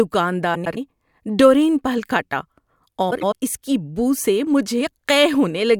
دکاندار نے ڈورین پھل کاٹا اور اس کی بو سے مجھے قے ہونے لگی۔